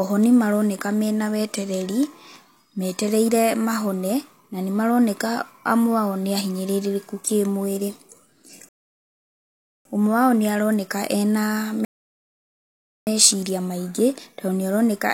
Oho nĩ maroneka mena wetereri metereire mahone na nĩmaroneka amwe ao nĩ ahinyĩrĩrĩku kĩmwĩrĩ. Ũmwe wao nĩ aroneka ena meciria maingĩ tondũ nĩ aroneka